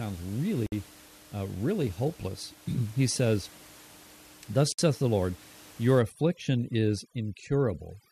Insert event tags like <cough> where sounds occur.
sounds really, uh, really hopeless. <clears throat> he says, "Thus saith the Lord, your affliction is incurable;